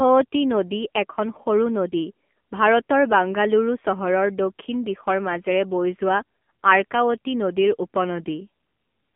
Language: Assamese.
নদী এখন সৰু নদী ভাৰতৰ বাংগালুৰু চহৰৰ দক্ষিণ দিশৰ মাজেৰে বৈ যোৱা আৰ্কাৱতী নদীৰ উপনদী।